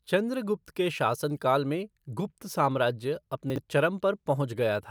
चंद्रगुप्त के शासनकाल में गुप्त साम्राज्य अपने चरम पर पहुँच गया